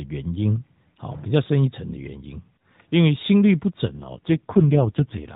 原因，好，比较深一层的原因。因为心率不整哦，这困扰就侪人。